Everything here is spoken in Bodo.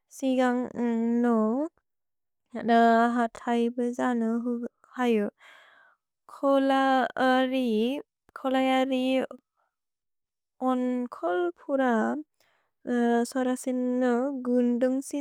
सिगन्ग् न्। कोल अरि, कोल अरि ओन् कोल् पुर्र स्र सिन् न् ग्न्द्